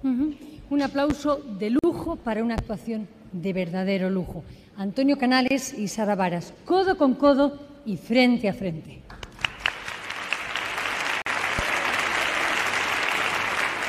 Un aplauso de lujo para una actuación de verdadero lujo. Antonio Canales y Sara Varas, codo con codo y frente a frente.